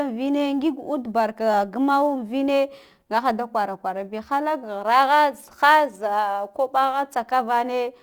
vine ngig ad baka gumawe vine ngaha da kwara kwara biya halak ghiraha zzi ha za koɓaha tsakavane